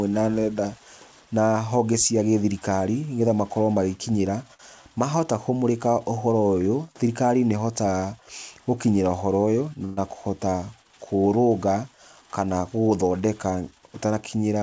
na ng'enda na honge cia gĩthirikari, nĩgetha magĩkorwo magĩkinyĩra. Mahota kũmũrĩka ũhoro ũyũ, thirikari nĩ ĩhotaga gũkinyĩra ũhoro ũyũ na kũhota kũũrũnga kana kũũthondeka ũtanakinyĩra,